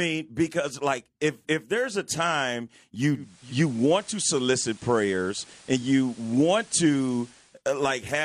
mean, because like if if there's a time you you want to solicit prayers and you want to uh, like have